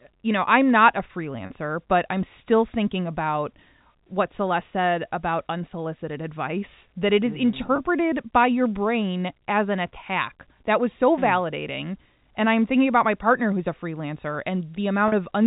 you know i'm not a freelancer but i'm still thinking about what celeste said about unsolicited advice that it is mm. interpreted by your brain as an attack that was so mm. validating and I'm thinking about my partner who's a freelancer and the amount of